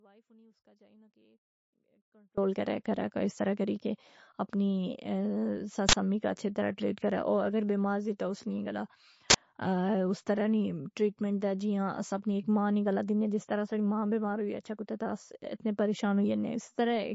کنٹرول کرے گھرا کو اس طرح کری کہ اپنی ساس امی کا اچھی طرح ٹریٹ کرے۔ اواگر بیمار زی تہ اس نیں گلہ اس طرح نیں ٹریٹمنٹ دے جیاں اساں اپنی ایک ماں نیں گلہ دینیاں جس طرح اساڑی ماں بیمار ہوئی اچھے کتا تہ اس اتنے پریشان ہوئی ینے۔ اس طرح ایک